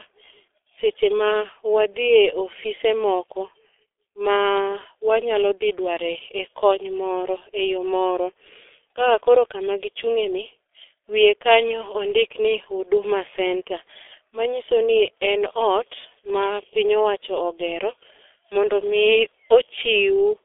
seche ma wadhi e ofise moko ma wanyalo dhi dware e kony moro e yo moro. Kaka koro kama gichung'e ni, wiye kanyo ondik ni Huduma centre, ma nyiso ni en ot ma piny owacho ogero, mondo mi ochiw